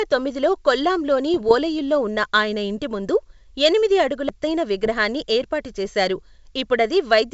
తొమ్మిదిలో కొల్లాంలోని ఓలయిల్లో ఉన్న ఆయన ఇంటి ముందు ఎనిమిది అడుగుల ఎత్తైన విగ్రహాన్ని ఏర్పాటు చేశారు, ఇప్పుడది